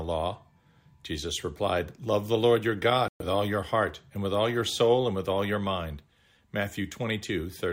law? Jesus replied, Love the Lord your God with all your heart, and with all your soul, and with all your mind. Matthew 22